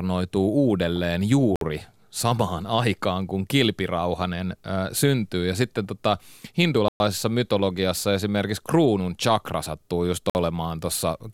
inkarnoituu uudelleen juuri samaan aikaan, kun kilpirauhanen ö, syntyy. Ja sitten tota, hindulaisessa mytologiassa esimerkiksi kruunun chakra sattuu just olemaan tuossa